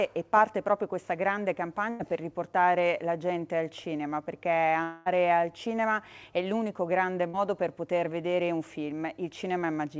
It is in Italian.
e parte proprio questa grande campagna per riportare la gente al cinema, perché andare al cinema è l'unico grande modo per poter vedere un film. Il cinema è magia.